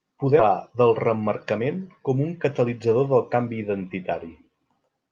Podem del reemmarcament com un catalitzador del canvi identitari.